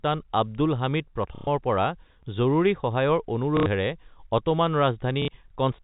চুলতান Abdul Hamid প্ৰথমৰ পৰা জৰুৰী সহায়ৰ অনুৰোধেৰে অটোমান ৰাজধানী